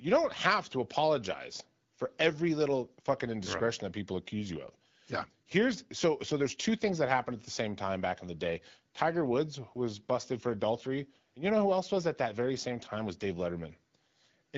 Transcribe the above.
you don't have to apologize for every little fucking indiscretion right. that people accuse you of. Yeah. Here's so so. There's two things that happened at the same time back in the day. Tiger Woods was busted for adultery, and you know who else was at that very same time was Dave Letterman. And